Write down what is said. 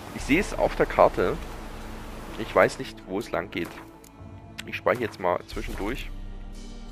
Ich sehe es auf der Karte. Ich weiß nicht, wo es lang geht. Ich speichere jetzt mal zwischendurch.